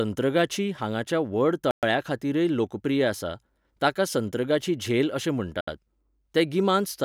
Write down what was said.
संत्रगाछी हांगाच्या व्हड तळ्याखातीरय लोकप्रिय आसा, ताका संत्रगाछी झेल अशें म्हण्टात, तें गिमांत